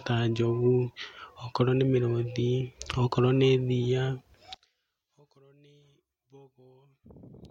ta njogu, okorwo nĩ mĩrũthi, okorwo nĩ thiia, okorwo nĩ thogo,